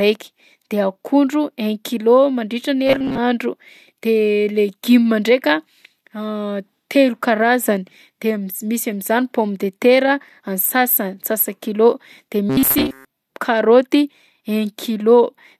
raiky, de akondro un kilo mandritran'ny herignandro de legioma ndraika telo karazany, de am- misy amin'izany pomme de terra ansasany antsasakilao de misy karaoty un kilo